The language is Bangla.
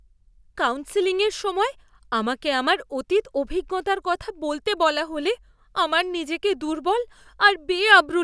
কাউন্সেলিংয়ের সময় আমাকে আমার অতীত অভিজ্ঞতার কথা বলতে বলা হলে আমার নিজেকে দুর্বল আর বেআব্রু